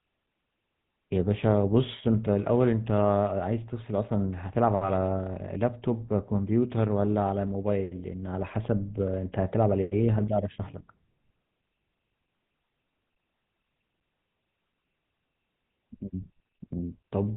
يا باشا بص انت الاول انت عايز تفصل اصلا هتلعب على لابتوب كمبيوتر ولا على موبايل لان على حسب انت هتلعب على ايه هبدأ ارشح لك مم. مم. طب